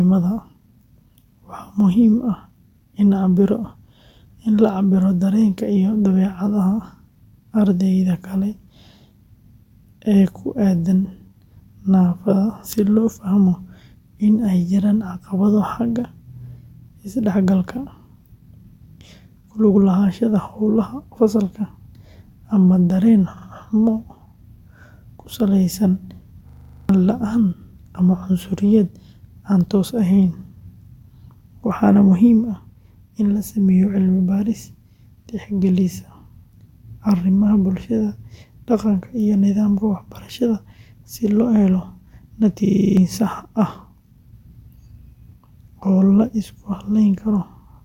waxaa muhiim ah in la cabbiro dareenka iyo dabeecadda ardayda kale ee ku aaddan naafada si loo fahmo in ay jiraan caqabado xagga isdhexgalka, ku lug lahaanshaha howlaha fasalka, ama dareen xumo ku saleysan la’aan ama cunsuriyad aan toos ahayn, waxaana muhiim ah in la sameeyo cilmi-baaris tixgelisa arrimaha bulshada, dhaqanka, iyo nidaamka waxbarashada si loo helo natiijooyin sax ah oo la isku halayn karo, taasoo keeni karta.